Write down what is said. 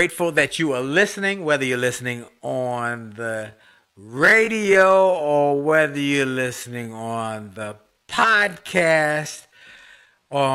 grateful that you are listening, whether you're listening on the radio or whether you're listening on the podcast,